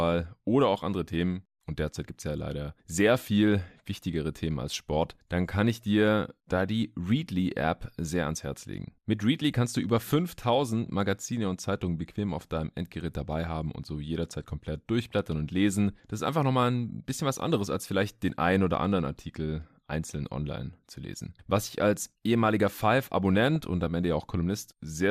oder auch andere Themen, und derzeit gibt's ja leider sehr viel wichtigere Themen als Sport, dann kann ich dir da die Readly-App sehr ans Herz legen. Mit Readly kannst du über 5000 Magazine und Zeitungen bequem auf deinem Endgerät dabei haben und so jederzeit komplett durchblättern und lesen. Das ist einfach nochmal ein bisschen was anderes als vielleicht den einen oder anderen Artikel einzeln online zu lesen. Was ich als ehemaliger Five-Abonnent und am Ende ja auch Kolumnist sehr,